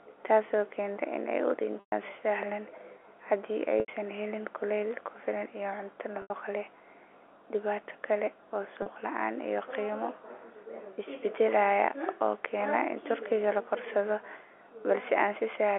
taasoo keenta in ay u dhintaan si sahlan haddii aysan helin kuleyl ku filan iyo cunto nafaqo leh. Dhibaato kale waa suuq la’aan iyo qiimo isbedbedelaya oo keena in turkiga la korsado balse aan si sahlan